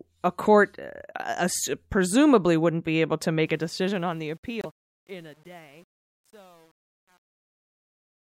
a court uh, presumably wouldn't be able to make a decision on the appeal in a day. So you have to say, and